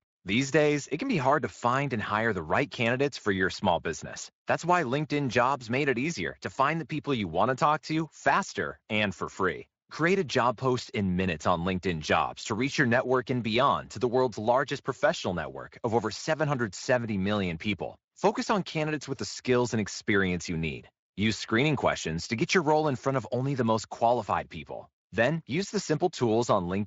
These days, it can be hard to find and hire the right candidates for your small business. That's why LinkedIn jobs made it easier to find the people you want to talk to faster and for free. Create a job post in minutes on LinkedIn Jobs to reach your network and beyond to the world's largest professional network of over 770 million people. Focus on candidates with the skills and experience you need. Use screening questions to get your role in front of only the most qualified people. Then use the simple tools on LinkedIn